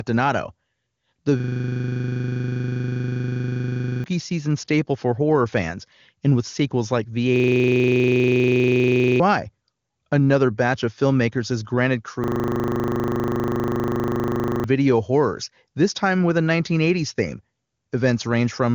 Donato. The spooky season staple for horror fans, and with sequels like VHS why. Another batch of filmmakers is granted creative video horrors, this time with a 1980s theme, Events range from